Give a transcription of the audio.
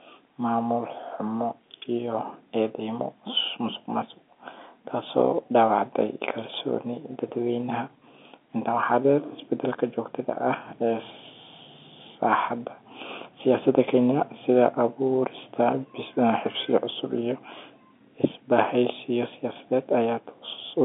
ka ciyaaray siyaasadda Kenya. Xisbiga ayaa wajahday caburin joogto ah oo ka timid dowladda xilka haysata iyo kooxo kale oo siyaasadeed oo isku dayay